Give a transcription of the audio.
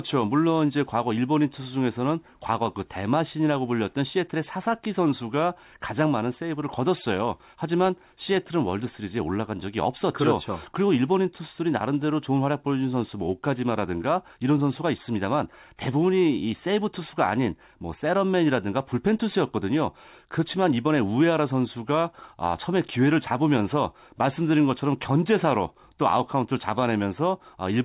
그렇죠. 물론 이제 과거 일본인 투수 중에서는 과거 그 대마신이라고 불렸던 시애틀의 사사키 선수가 가장 많은 세이브를 거뒀어요. 하지만 시애틀은 월드 시리즈에 올라간 적이 없었죠. 그렇죠. 그리고 일본인 투수들이 나름대로 좋은 활약 보여준 선수 뭐 오카지마라든가 이런 선수가 있습니다만 대부분이 이 세이브 투수가 아닌 뭐세럼맨이라든가 불펜 투수였거든요. 그렇지만 이번에 우에아라 선수가 아, 처음에 기회를 잡으면서 말씀드린 것처럼 견제사로 또 아웃카운트를 잡아내면서 아,